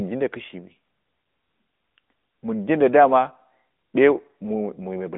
jindai kɨshimi, mɨn jinda dama, ɗee mu muime bɨla